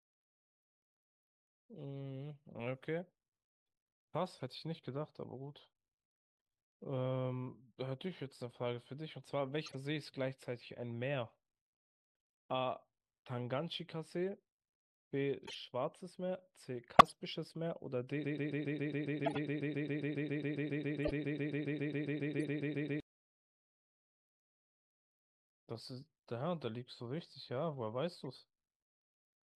Mhm, okay. Krass, hätte ich nicht gedacht, aber gut. Ähm, da hätte ich jetzt eine Frage für dich. Und zwar, welcher See ist gleichzeitig ein Meer? A. Tanganjika-See, B. Schwarzes Meer, C. Kaspisches Meer oder D. Das ist, ja, da liegst du richtig, ja. Woher weißt du's?